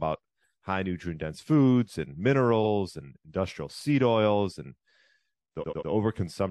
about high nutrient dense foods and minerals and industrial seed oils and the overconsumption